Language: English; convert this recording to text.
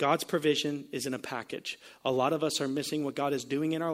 God's provision is in a package. A lot of us are missing what God is doing in our